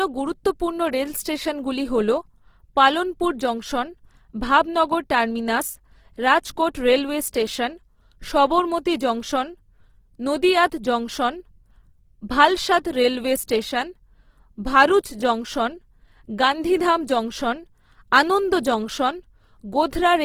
গুরুত্বপূর্ণ রেল স্টেশনগুলি হল Palanpur junction, Bhavnagar terminus, Rajkot railway station, Sabarmati junction, Nadiad junction, Valsad railway station, Bharuch junction, Gandhidham junction, Anand junction, Godhra